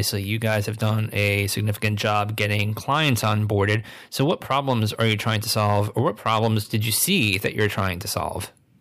obviously, you guys have done a significant job getting clients onboarded. So, what problems are you trying to solve, or what problems did you see that you're trying to solve?